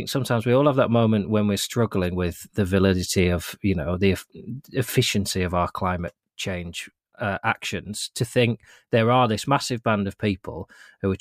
sometimes we all have that moment when we're struggling with the validity of, you know, the efficiency of our climate change uh, actions to think there are this massive band of people who are